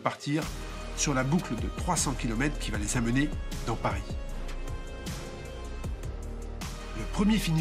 partir sur la boucle de 300 km qui va les amener dans Paris. Le premier finisher